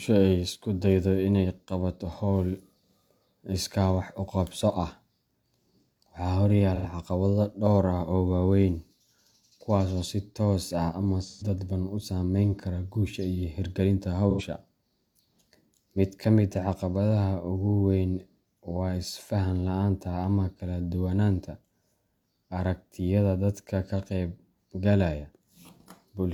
ay isku daydo inay qabato hawl iskaa wax u qabso ah, waxaa horyaalla caqabado dhowr ah oo waaweyn kuwaas oo si toos ah ama dadban u saameyn kara guusha iyo hirgalinta hawsha. Mid ka mid ah caqabadaha ugu weyn waa isfahan la’aanta ama kala duwanaanta aragtiyada dadka ka qaybgalaya.